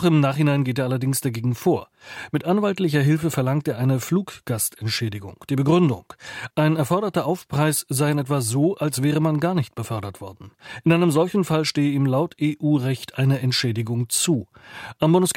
im Nachhinein geht er allerdings dagegen vor. Mit anwaltlicher Hilfe verlangt er eine Fluggastentschädigung. Die Begründung. Ein erforderter Aufpreis sei in etwa so, als wäre man gar nicht befördert worden. In einem solchen Fall stehe ihm laut EU-Recht eine Entschädigung zu. Am Bundes